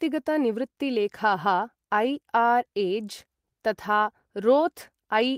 व्यक्तिगतनिवृत्तिलेखाः IRAs तथा Roth